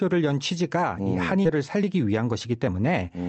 연 취지가 음. 한인 경제를 살리기 위한 것이기 때문에